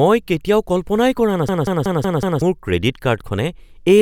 মই কেতিয়াও কল্পনাই কৰা মোৰ ক্ৰেডিট কাৰ্ডখনে এই